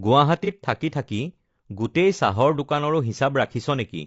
গুৱাহাটীত থাকি থাকি গোটেই চাহৰ দোকানৰো হিচাপ ৰাখিছ নেকি?